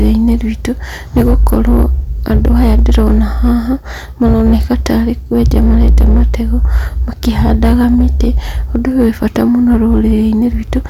rũrĩrĩ-inĩ rwitũ, nĩ gũkorwo andũ aya ndĩrona haha, maroneka ta arĩ kwenja marenja mateu, makĩhandaga mĩtĩ. Ũndũ ũyũ wĩ bata mũno rũrĩrĩ-inĩ rwitũ